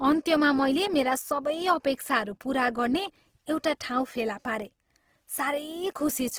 अन्त्यमा मैले मेरा सबै अपेक्षाहरू पुरा गर्ने एउटा ठाउँ फेला पारेँ। साह्रै खुसी